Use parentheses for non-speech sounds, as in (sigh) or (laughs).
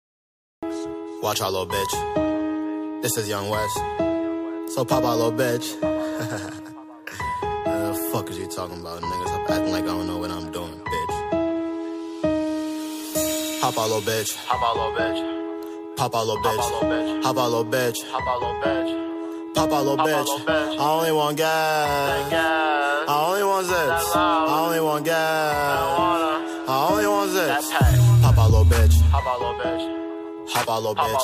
Watch out, little bitch. This is Young Wes. So pop out, little bitch. (laughs) What the fuck is you talking about, niggas? I'm acting like I don't know what I'm doing, bitch. Pop out, little bitch. Pop out, little bitch. Pop out, little bitch. Pop out, little bitch. Pop out, little bitch. Pop out, little bitch. I only want gas. I only want zips. I only want gas. I only want zips. Pop a little bitch. Hop a little bitch. Hop a little